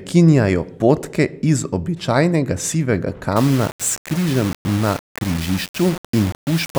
prekinjajo potke iz običajnega sivega kamna s križem na križišču in pušpanom